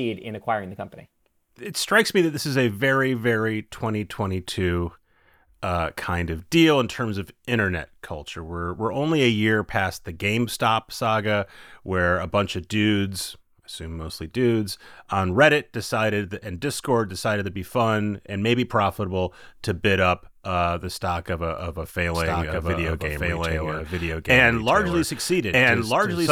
in acquiring the company. It strikes me that this is a very, very 2022 uh, kind of deal in terms of internet culture. We're we're only a year past the GameStop saga, where a bunch of dudes assume mostly dudes, on Reddit decided that, and Discord decided to be fun and maybe profitable to bid up uh, the stock of a, of a failing uh, video game retailer and largely succeeded to, to some